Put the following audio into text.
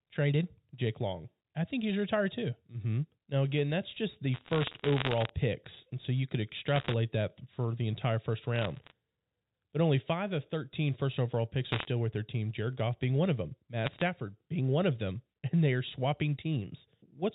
traded. Jake Long. I think he's retired too. Mm-hmm. Now, again, that's just the first overall picks. And so you could extrapolate that for the entire first round. But only five of 13 first overall picks are still with their team, Jared Goff being one of them, Matt Stafford being one of them, and they are swapping teams. What's